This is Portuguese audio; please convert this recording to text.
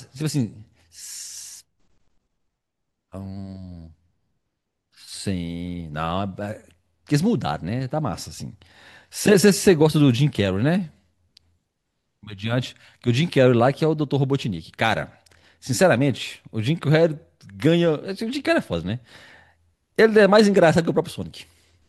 tipo assim... s- hum, Sim, não. é- é- Eles mudaram, né? Tá massa, assim. Você gosta do Jim Carrey, né? Comediante. Que o Jim Carrey lá, que é o Dr. Robotnik. Cara, sinceramente, o Jim Carrey ganha. O Jim Carrey é foda, né? Ele é mais engraçado que o próprio Sonic.